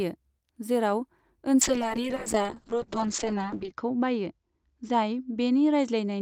जेराव ओनसोलारि राजा रतन सेनआ बेखौ बायो, जाय बेनि राज्लायनायनि